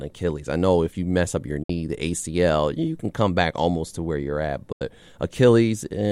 Achilles. I know if you mess up your knee, the ACL, you can come back almost to where you're at. But Achilles, eh,